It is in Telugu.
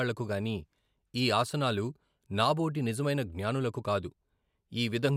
మోసగాళ్లకుగాని, ఈ ఆసనాలు నాబోటి నిజమైన జ్ఞానులకు కాదు ! ఈ విధంగా